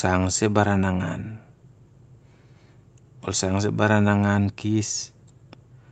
sang sa ep baran angan. Ol sang sa ep barana ngan kes.